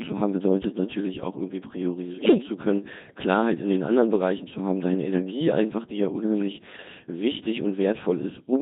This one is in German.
zu haben, bedeutet natürlich auch irgendwie priorisieren zu können, Klarheit in den anderen Bereichen zu haben, deine Energie einfach, die ja unheimlich wichtig und wertvoll ist,